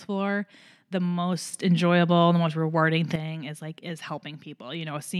floor, the most enjoyable, the most rewarding thing is like is helping people. You know, seeing